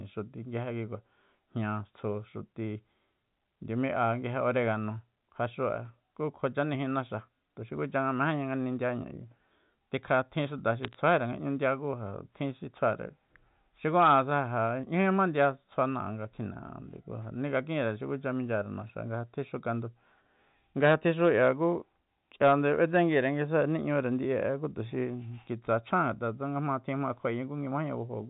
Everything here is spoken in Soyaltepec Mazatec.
xuti nguije kikua jña tsju xuti nduimi'a nguije oregano jaxu'e ku kjuachaniji naxa tu xukucha nga mejénña nga nindiáña ayi tikja tjin xuta xi tsjuajíre nga 'ñu ndia ku ja tjin xi tsjuare xuku ansa ja 'ñújíma ndia tsjuana'a nga kjine'ande ku ja nikakínre xukucha minchyare naxa nga ja tjixu kandúu nga ja tjixú k'ia ku k'ia nde b'etsenguire nguisa nin'ñure ndi'i'e ku tuxi kitsa chjan ngat'a tsanga jma tjin jmanga kjua'éña nguimajeña bajo